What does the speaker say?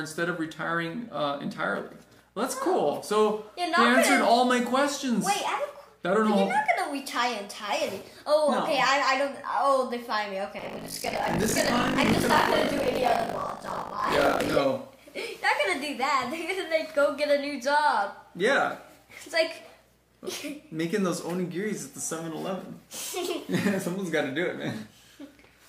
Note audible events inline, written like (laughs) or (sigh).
instead of retiring uh, entirely. Well, that's cool. So you answered all my questions. Wait, I, I don't know. You're not gonna retire entirely. Oh, no. okay. I, I don't. Oh, they fired me. Okay, I'm just gonna. I'm In just this gonna, economy, I'm just not gonna that? do any other job. (laughs) I, yeah, no. not gonna do that. (laughs) They're gonna like go get a new job. Yeah. It's like making those onigiris at the 7-Eleven. (laughs) Someone's got to do it, man.